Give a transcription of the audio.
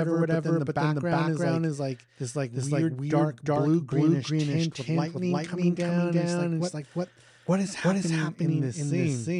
or whatever. But then the background is like this like weird dark blue greenish tint with lightning coming down. And it's like what what is happening in this scene?